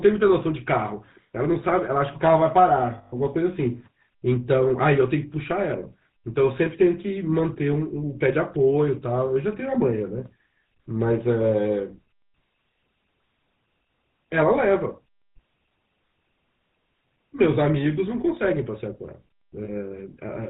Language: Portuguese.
tem muita noção de carro. Ela não sabe, ela acha que o carro vai parar, alguma coisa assim. Então, aí eu tenho que puxar ela. Então eu sempre tenho que manter um, um pé de apoio, e tal. Eu já tenho a manha, né? Mas é, ela leva. Meus amigos não conseguem passear com ela. É,